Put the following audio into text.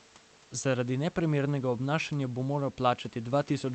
Zaradi neprimernega obnašanja bo moral plačati dva tisoč